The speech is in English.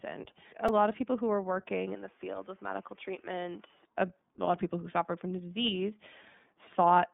recent. A lot of people who were working in the field of medical treatment, a, a lot of people who suffered from the disease, thought